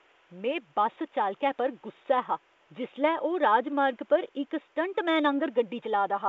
में बस चालकै पर गुस्सै हा जिसलै ओह् राजमार्ग पर इक स्टंटमैन आंह्‌गर गड्डी चलाऽ दा